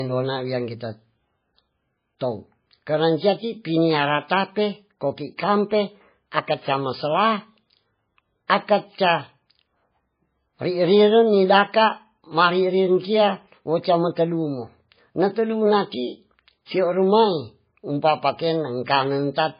endona wiangkita tou karanciati pinatara pe koki kante akacama sela akadka ri'riren nidaka maririnkia wocemetedunge netedungu nati sia rumel ingpapakeng nengkaneg tatu